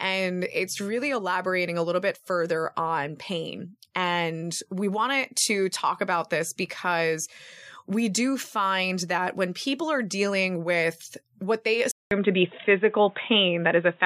And it's really elaborating a little bit further on pain. And we wanted to talk about this because we do find that when people are dealing with what they assume to be physical pain that is